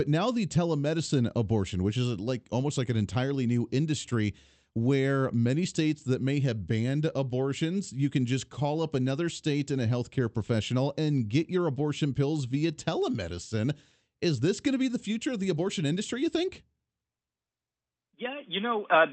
but now the telemedicine abortion, which is like almost like an entirely new industry where many states that may have banned abortions, you can just call up another state and a healthcare professional and get your abortion pills via telemedicine. Is this going to be the future of the abortion industry, you think? Yeah, you know, uh,